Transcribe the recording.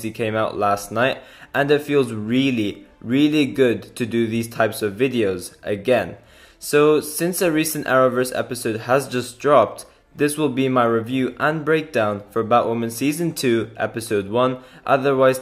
came out last night and it feels really, really good to do these types of videos again. So since a recent Arrowverse episode has just dropped, this will be my review and breakdown for Batwoman Season 2, Episode 1, otherwise